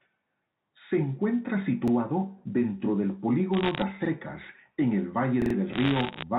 Se encuentra situado dentro del Polígono das Secas en el Valle del río